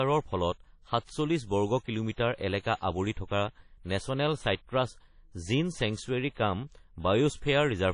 ফলত সাতচল্লিশ বৰ্গ কিলোমিটাৰ এলেকা আৱৰি থকা নেচনেল চাইট্ৰাছ জিন চেংচুৱেৰী-কাম-বায়োস্ফেয়াৰ